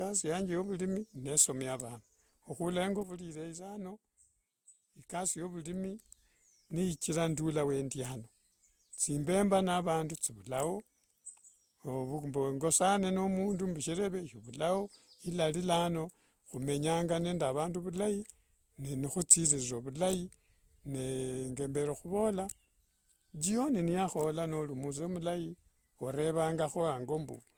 ikasi yanje yovurimi nesomia avana, ehula engofurire sa ano ikasi yo ovurimi neichira nindula endiano, etsimbemba navandu tsivulao, mbu engosane ne mundu mbu shireve shivulao ilari lano omenyanga nende avandu ovulayi, nihutsirira ovulayi, ne ngembere huvoola jioni neyahola noori mzee omulayi orevangaho ango mbu